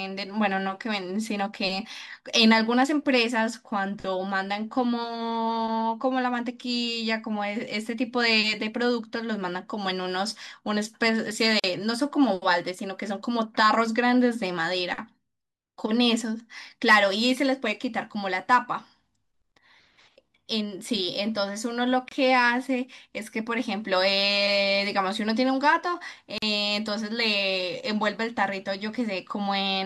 venden, bueno, no que venden, sino que en algunas empresas cuando mandan como, como la mantequilla, como e- este tipo de, de productos, los mandan como en unos, una especie de, no son como baldes, sino que son como tarros grandes de madera. Con esos, claro, y se les puede quitar como la tapa. En, sí, entonces uno lo que hace es que, por ejemplo, eh, digamos, si uno tiene un gato, eh, entonces le envuelve el tarrito, yo que sé, como en